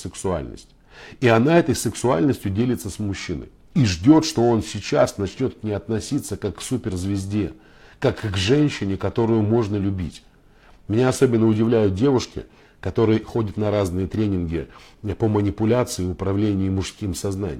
сексуальность. И она этой сексуальностью делится с мужчиной. И ждет, что он сейчас начнет к ней относиться как к суперзвезде, как к женщине, которую можно любить. Меня особенно удивляют девушки, которые ходят на разные тренинги по манипуляции и управлению мужским сознанием.